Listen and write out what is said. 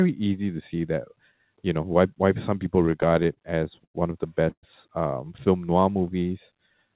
easy to see that, you know, why why some people regard it as one of the best um, film noir movies,